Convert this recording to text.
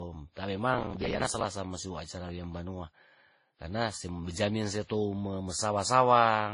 tamemang biaya na sela masiwo acara wiambanua karna mbejamin se tou mesawasawang